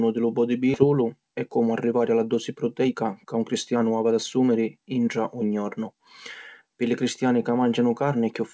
di lu ‘Bodybuilding’ sulu, è comu arrivari a la dosi protèica ca un cristianu havi ad assùmiri intra un jornu. Pi li cristiani ca màngianu carni è cchiù